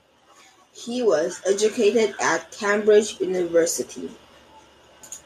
He was educated at Cambridge University.